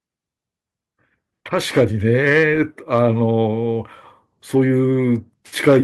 確かにね、あの、そういう近い